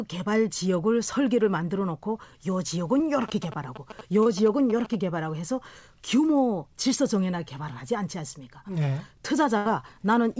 개발 지역을 설계를 만들어 놓고 요 지역은 요렇게 개발하고 요 지역은 요렇게 개발하고 해서 규모 질서 정해나 개발을 하지 않지 않습니까? 네. 투자자가 나는